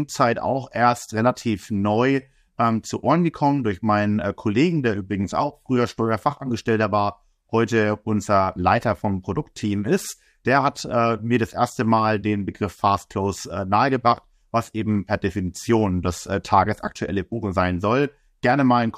Jungzeit auch erst relativ neu ähm, zu Ohren gekommen durch meinen äh, Kollegen, der übrigens auch früher Steuerfachangestellter war, heute unser Leiter vom Produktteam ist der hat äh, mir das erste Mal den Begriff Fast Close äh, nahegebracht, was eben per Definition das äh, tagesaktuelle Buchen sein soll. Gerne mal einen